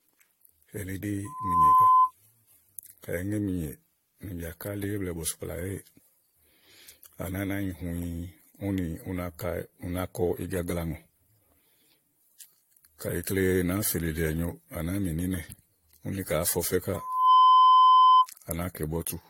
elí ɖí mì nyè ká. kaɖi èé ŋe mìnyè jàkálì èéè blɛ̀ɛ bɔ̀sìkplà èéè, à nàáa nɛ ányi hũĩ, úni u na kɛ, u na kɔ igagla ùŋò kayi ikle nàáa zi éɖeɖe wɛ̀ nyo à nàáa ŋè ínɛ̀ úni ka àá fe ɔfɛ káà à nàáa kè bɔ̀tù à